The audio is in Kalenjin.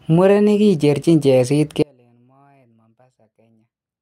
Murenik kicherchin chesitgel